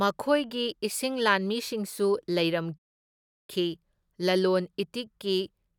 ꯃꯈꯣꯢꯒꯤ ꯏꯁꯤꯡ ꯂꯥꯟꯃꯤꯁꯤꯡꯁꯨ ꯂꯩꯔꯝꯈꯤ, ꯂꯂꯣꯟ ꯏꯇꯤꯛꯀꯤ